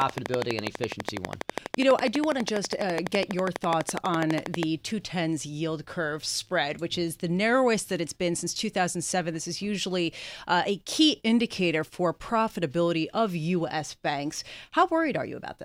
profitability and efficiency one. You know, I do want to just uh, get your thoughts on the 210s yield curve spread, which is the narrowest that it's been since 2007. This is usually uh, a key indicator for profitability of U.S. banks. How worried are you about